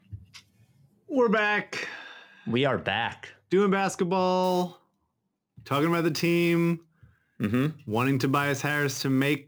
We're back. We are back. Doing basketball, talking about the team, mm-hmm. wanting Tobias Harris to make